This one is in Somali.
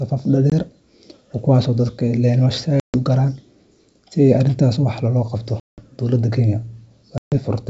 safaf dhaadheer. Si arrintaas wax looga qabto, dowladda Kenya waxay furtay